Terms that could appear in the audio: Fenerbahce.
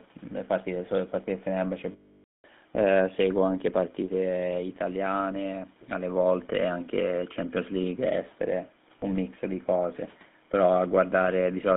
mm, le partite, solo le partite di Fenerbahce, eh, seguo anche partite italiane, alle volte anche Champions League estere, un mix di cose, però a guardare di solito